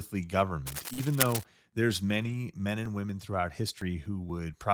earthly government, even though there's many men and women throughout history who would